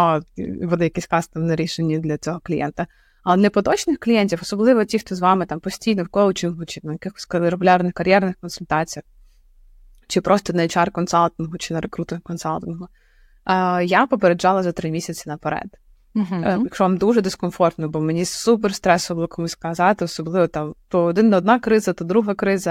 е, буде якісь кастомні рішення для цього клієнта. А непоточних клієнтів, особливо ті, хто з вами там постійно в коучингу, чи на якихось регулярних кар'єрних консультаціях, чи просто на HR-консалтингу, чи на рекрутинг консалтингу я попереджала за три місяці наперед. Uh-huh. Якщо вам дуже дискомфортно, бо мені супер стресово комусь сказати, особливо там то один одна криза, то друга криза,